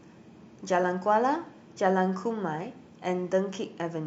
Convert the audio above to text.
Jalan Kuala Jalan Kumia and Dunkirk Avenue